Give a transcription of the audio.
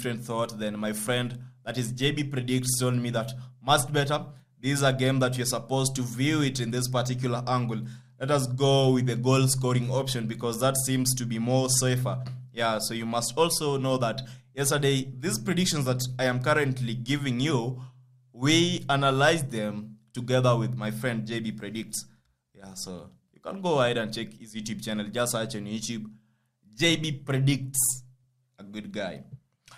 different thought than my friend that is JB Predicts told me that Masked Bettor. This is a game that you're supposed to view it in this particular angle. Let us go with the goal scoring option because that seems to be more safer. Yeah, so you must also know that yesterday, these predictions that I am currently giving you, we analyzed them together with my friend JB Predicts. Yeah, so you can go ahead and check his YouTube channel. Just search on YouTube JB Predicts, a good guy.